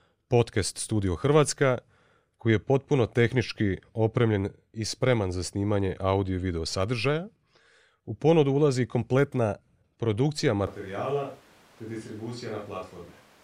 Podcast Studio Hrvatska, koji je potpuno tehnički opremljen i spreman za snimanje audio i video sadržaja. U ponudu ulazi kompletna produkcija materijala te distribucija na platforme.